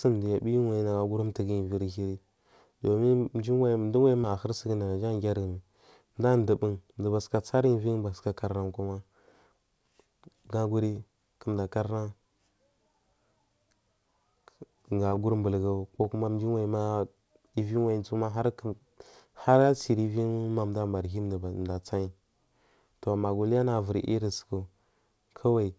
surmdu biyiwayi mtuguyi ivuri huri dumn mjiwayi magu ahurisunguda girin mai mdu adubun bathuka tsarun ivi bathuka kanan kuman gaguri mdukanan gaguri umbulgu ma mjiwayima ivwanyi ma harsigu vimargh batai to magu uliya nagu viri irisuku kawai